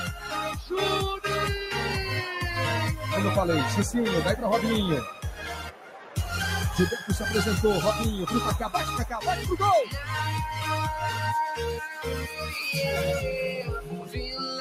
Marcinho, vai pra Robinho. Gilberto se apresentou, Robinho pro Kaká, bate Kaká, bate pro gol!